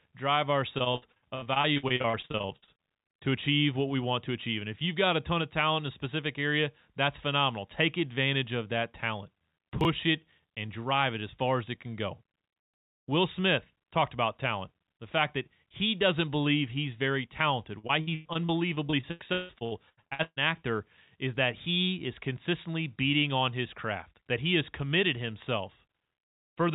drive ourselves, evaluate ourselves to achieve what we want to achieve. And if you've got a ton of talent in a specific area, that's phenomenal. Take advantage of that talent, push it, and drive it as far as it can go. Will Smith talked about talent, the fact that he doesn't believe he's very talented. Why he's unbelievably successful as an actor is that he is consistently beating on his craft, that he has committed himself further